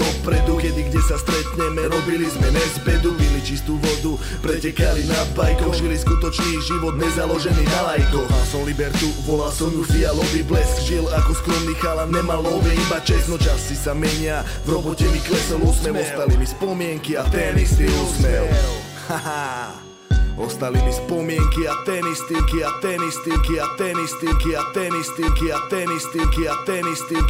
dopredu Kedy kde sa stretneme Robili sme nezbedu, pili čistú vodu Pretekali na bajkoch, žili skutočný život nezaložený na lajkoch Mal som libertu, volal som ju fialový blesk Žil ako skromný chala nemal love, iba čest No časy sa menia, v robote mi klesol úsmev Ostali mi spomienky a ten istý úsmev ostali mi spomienky a ten istý